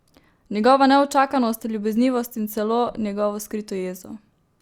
Njegovo neučakanost, ljubeznivost in celo njegovo skrito jezo.